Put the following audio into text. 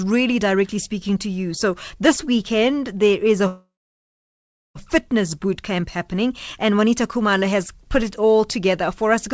really directly speaking to you. So this weekend there is a fitness boot camp happening, and Juanita Khumalo has put it all together for us. Good